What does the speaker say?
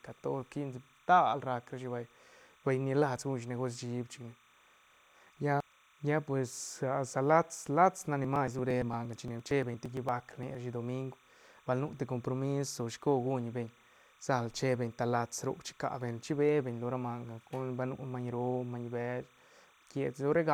catorce quience stal rac rashi vay beñ ni las guñ negois chiib chic ne lla- lla pues sa lats- lats nac ni mas ru re manga chine che beñ te hí bác rni rashi te domiung bal nu te compromis o shicos guñ beñ sal che ben ta lats roc chi ca beñ chi be beñ lo ra manga col ba nu maiñ roo o maiñ beche o cual quier tis o rega